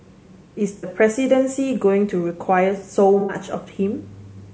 is presidency going to require so much of him